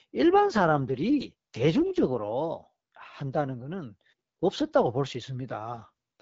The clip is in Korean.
일반 사람들이 대중적으로 한다는 것은 없었다고 볼 수 있습니다.